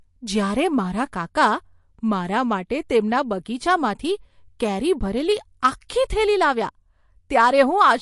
જ્યારે મારા કાકા મારા માટે તેમના બગીચામાંથી કેરી ભરેલી આખી થેલી લાવ્યા ત્યારે હું